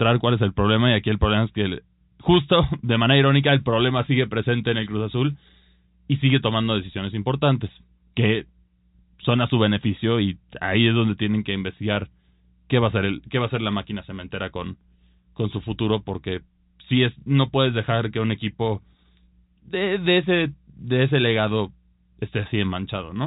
cuál es el problema y aquí el problema es que justo de manera irónica, el problema sigue presente en el Cruz Azul y sigue tomando decisiones importantes que son a su beneficio y ahí es donde tienen que investigar qué va a ser, va a ser la máquina cementera con, con su futuro porque si es, no puedes dejar que un equipo de, de, ese, de ese legado esté así en manchado, ¿no?